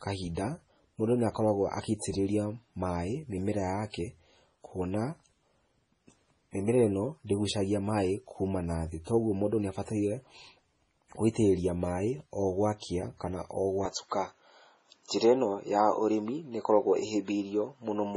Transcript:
kahinda mũndũ nĩ akoragwo agĩitĩrĩria maĩ mĩmera yake. Kuona mĩmera ĩno ndĩgucagia maĩ kuma nathĩ koguo mũndũ nĩ abataire gũitĩrĩria maĩ o gwakĩa kana o gwatuka. Njĩra ĩno ya ũrĩmi nĩ ĩkorgwo ĩhĩmbĩirio mũno